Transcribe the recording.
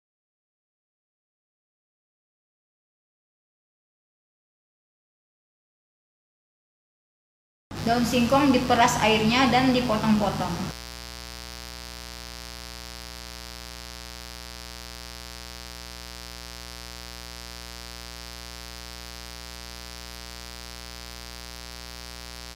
Daun singkong diperas airnya dan dipotong-potong.